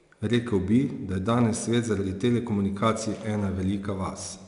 Rekel bi, da je danes svet zaradi telekomunikacij ena velika vas.